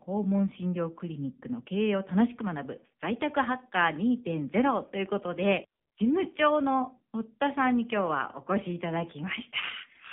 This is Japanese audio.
訪問診療クリニックの経営を楽しく学ぶ在宅ハッカー2.0ということで事務長の堀田さんに今日はお越しいただきました、